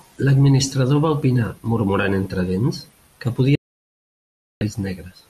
L'administrador va opinar, murmurant entre dents, que podia cavalls negres.